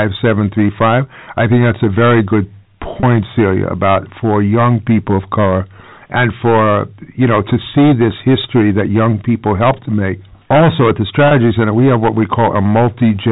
5735. I think that's a very good point, Celia, about for young people of color and for, you know, to see this history that young people help to make. Also, at the Strategy Center, we have what we call a multi